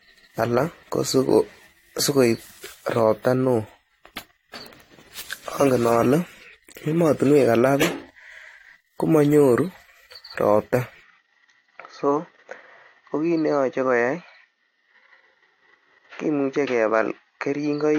anan asikoib Ropta neo angen ale emotinwek alak komonyoru ropta so kit ne yoche koyai kimuche kebal keringoik